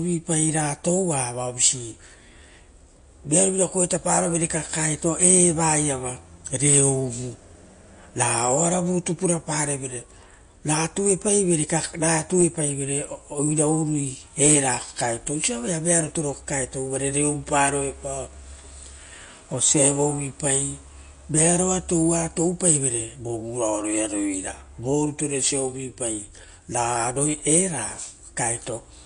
uvipa vao touaia visi vearovira koetaparovere kakaeto evaiava reouvu. Ra oaravurutu puraparevere ra rera tuepai vere kakaevure, ra tuepaivere oira urui era kakaeto ra osio purove aveao veava to ro kakaeto vouvare reouvuparoepao uva uvupai vearoa toua toupaivere vo roira varoia totoa voruture osa rarora era kakaeto.